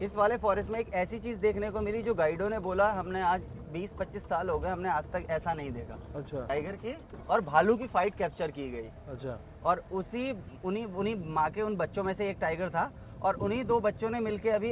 इस वाले फॉरेस्ट में एक ऐसी चीज़ देखने को मिली जो गाइडों ने बोला हमने आज बीस 25 साल हो गए हमने आज तक ऐसा नहीं देखा अच्छा टाइगर की और भालू की फाइट कैप्चर की गई अच्छा और उसी उन्हीं उन्हीं माँ के उन बच्चों में से एक टाइगर था और उन्हीं दो बच्चों ने मिलके अभी